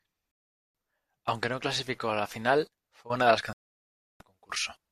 Aunque no clasificó a la final, fue una de las canciones concurso.